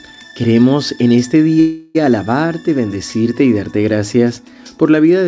queremos en este día alabarte, bendecirte y darte gracias por la vida